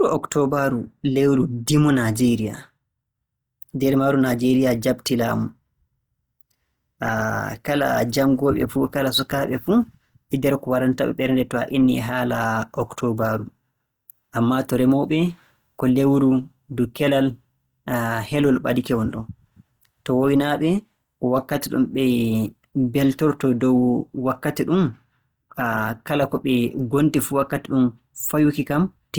Oktobaaru, lewru Ndimu Naajeeriya, nder maaru Naajeeriya jaɓti laamu. kala janngooɓe fuu, kala sukaaɓe fuu e nder ko waranta-ɓe ɓernde so a innii Oktoobaaru. Ammaa to remooɓe ko lewru ndu kelal helol ɓadike wonɗon. To waynaaɓe wakkati ɗum ɓe mbeltortoo dow wakkati ɗum kala ko ɓe ngonndi fuu wakkati ɗum, fayuki kam